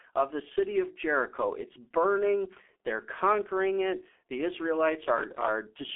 of the city of Jericho. It's burning, they're conquering it. The Israelites are, are